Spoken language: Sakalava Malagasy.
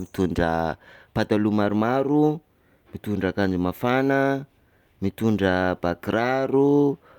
mitondra pataloha maromaro, mitondra akanjo mafana, mitondra bakiraro,